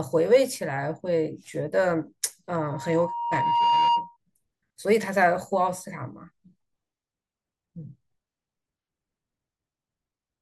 回味起来会觉得，嗯、很有感觉那种，所以他才获奥斯卡嘛。嗯